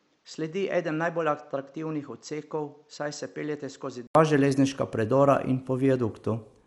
Sledi eden najbolj atraktivnih odsekov, saj se peljete skozi dva železniška predora in po viaduktu.